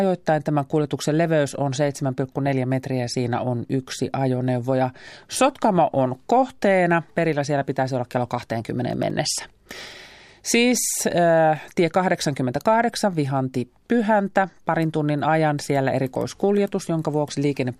ajoittain, tämän kuljetuksen leveys on 7,4 metriä ja siinä on yksi ajoneuvo ja Sotkamo on kohteena, perillä siellä pitäisi olla kello 20 mennessä. Siis äh, tie 88 vihanti Pyhäntä, parin tunnin ajan siellä erikoiskuljetus, jonka vuoksi liikenne